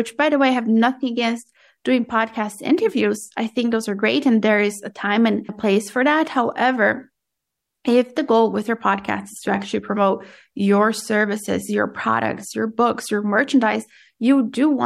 which by the way I have nothing against doing podcast interviews I think those are great and there is a time and a place for that however if the goal with your podcast is to actually promote your services, your products, your books, your merchandise, you do want